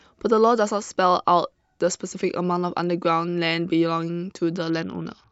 but the law does not spell out the specific amount of underground land belonging to the landowner